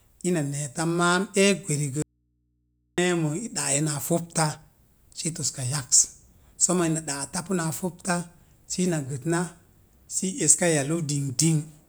Ina ne̱e̱ta ma'am, ee gweri gə ne̱e̱mə i ɗa'ee naa fopta si i toska yaks. Sommo ina ɗa'atapu naa fopte sii na gətna sii eska yalu din din.